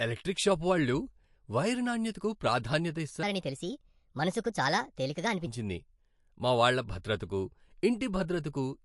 Electrical shop వాళ్ళు wire నాణ్యతకు ప్రాధాన్యత ఇస్తారని తెలిసి మనసుకు చాలా తేలికగా అనిపించింది. మా వాళ్ళ భద్రతకు, ఇంటి భద్రతకు